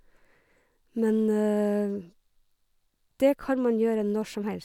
Men det kan man gjøre når som